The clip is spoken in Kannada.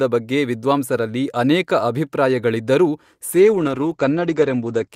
ಬಗ್ಗೆ ವಿದ್ವಾಂಸರಲ್ಲಿ ಅನೇಕ ಅಭಿಪ್ರಾಯಗಳಿದ್ದರೂ ಸೇಉಣರು ಕನ್ನಡಿಗರೆಂಬುದಕ್ಕೆ